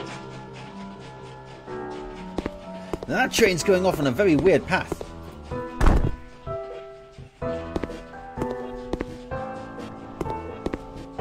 Now that train's going off on a very weird path.